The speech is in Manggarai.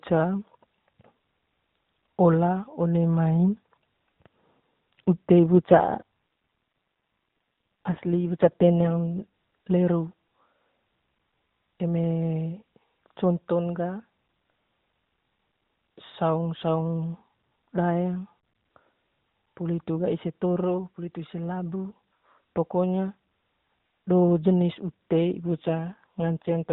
ca ola one mai one mai asli iwo ca iwo ca teneng le ru eme conton ga saung saung daeng poli hitu ga ise toro ise labu poli hitu ga pokonya do jenis ute te